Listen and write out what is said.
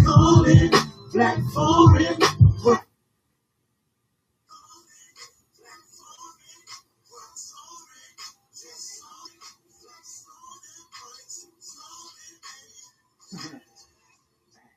calling, black foreign.